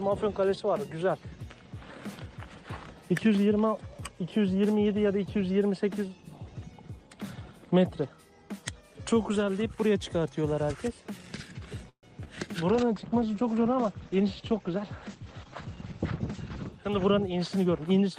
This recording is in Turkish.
Afyon Kalesi var güzel. 220 227 ya da 228 metre çok güzel deyip buraya çıkartıyorlar herkes. Buranın çıkması çok zor ama inisi çok güzel. Şimdi buranın inisini görün. İniş